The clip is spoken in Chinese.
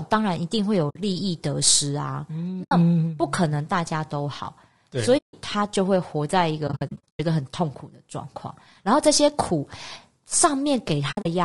当然一定会有利益得失啊。那不可能大家都好，所他就会活在一个很觉得很痛苦的状况。然后这些苦上面给他的压